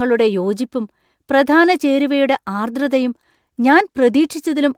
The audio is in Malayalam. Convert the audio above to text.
യോജിപ്പും, പ്രധാന ചേരുവയുടെ ആർദ്രതയും ഞാൻ പ്രതീക്ഷിച്ചതിലും